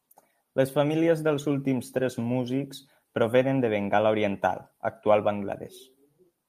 Les famílies dels últims tres músics provenen de Bengala Oriental, actual Bangla Desh.